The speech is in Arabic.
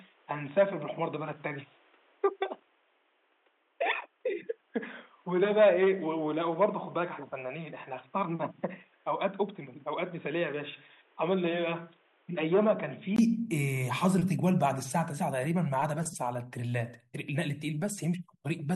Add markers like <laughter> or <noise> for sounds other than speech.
هنسافر بالحوار ده بلد تاني وده بقى ايه و- ولا وبرضه خد بالك احنا فنانين احنا اخترنا <laughs> اوقات اوبتيمال اوقات مثاليه يا باشا عملنا ايه بقى؟ من ايامها كان في إيه حظر تجوال بعد الساعه 9 تقريبا ما عدا بس على التريلات النقل التقيل بس يمشي في الطريق